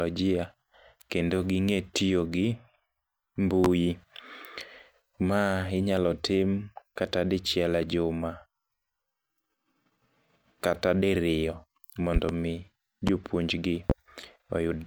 Kendo gingé tiyo gi mbui. Ma inyalo tim kata dichiel e juma, kata diriyo mondo omi jopuonj gi oyud